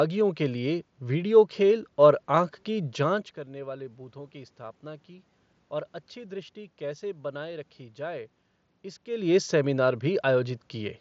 के लिए वीडियो खेल और आंख की जांच करने वाले बूथों की स्थापना की और अच्छी दृष्टि कैसे बनाए रखी जाए, इसके लिए सेमिनार भी आयोजित किए।